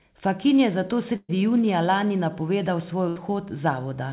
Fakin je zato sredi julija lani napovedal svoj odhod z zavoda.